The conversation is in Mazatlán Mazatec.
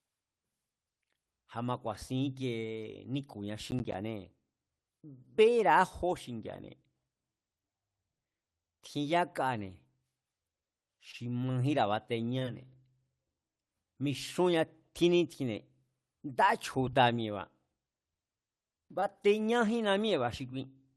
A̱ma ku̱a̱sin íkiee níku̱a xíngi̱a̱anée̱, bera̱á jó xingi̱a̱anee̱, tjin yakane̱ xi majínra̱ bateñáne̱, mixúnña tjínítjine̱ nda chju̱ta̱ mi̱e̱ba̱, bateñajínna míée̱ba̱ xi kui